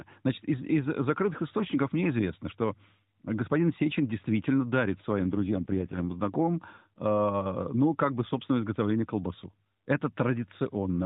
Значит, из, из закрытых источников мне известно, что господин Сечин действительно дарит своим друзьям, приятелям и знакомым, э, ну, как бы собственного изготовления колбасу. Это традиционно